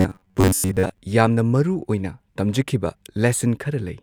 ꯄꯨꯟꯁꯤꯗ ꯌꯥꯝꯅ ꯃꯔꯨꯑꯣꯏꯅ ꯇꯝꯖꯈꯤꯕ ꯂꯦꯁꯟ ꯈꯔ ꯂꯩ꯫